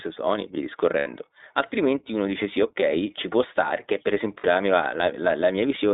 Sony e via discorrendo. Altrimenti uno dice sì, ok, ci può stare, che è per esempio la mia, la, la, la mia visione,